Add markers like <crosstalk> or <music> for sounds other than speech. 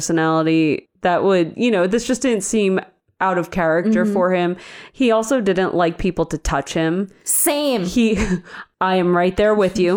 personality that would, you know, this just didn't seem out of character mm-hmm. for him. He also didn't like people to touch him. Same. He <laughs> I am right there with you.